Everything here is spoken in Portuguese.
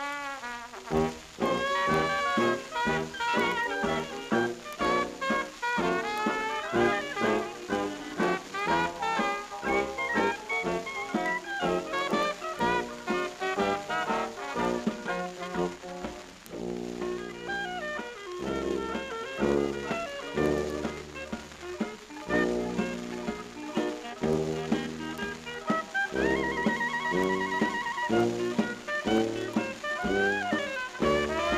Música